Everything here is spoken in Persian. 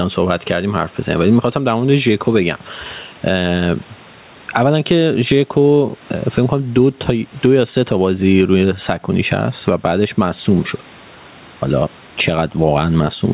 صحبت کردیم حرف بزنیم ولی میخواستم در مورد ژکو بگم اولا که ژکو فکر میکنم دو, تا دو یا سه تا بازی روی سکونیش هست و بعدش مصوم شد حالا چقدر واقعا مصوم